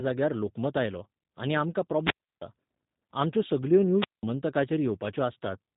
जाग्यार लोकमत आयलो, आनी आमकां प्रॉब्लॅम जाता. आमच्यो सगल्यो न्यूज गोमंतकाचेर येवपाच्यो आसतात,